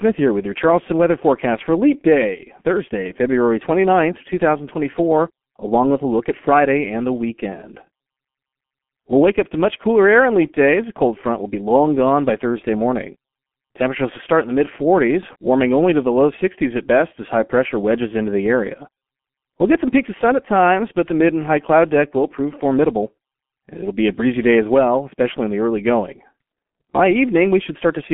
Smith here with your Charleston weather forecast for Leap Day, Thursday, February 29th, 2024, along with a look at Friday and the weekend. We'll wake up to much cooler air on Leap Days. A cold front will be long gone by Thursday morning. Temperatures will start in the mid 40s, warming only to the low 60s at best as high pressure wedges into the area. We'll get some peeks of sun at times, but the mid and high cloud deck will prove formidable. And it'll be a breezy day as well, especially in the early going. By evening, we should start to see